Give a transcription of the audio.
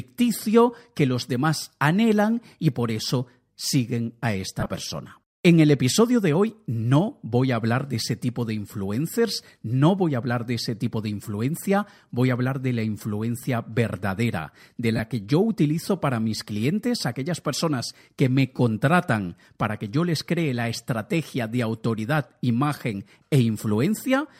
ficticio que los demás anhelan y por eso siguen a esta persona. En el episodio de hoy no voy a hablar de ese tipo de influencers, no voy a hablar de ese tipo de influencia, voy a hablar de la influencia verdadera, de la que yo utilizo para mis clientes, aquellas personas que me contratan para que yo les cree la estrategia de autoridad, imagen e influencia.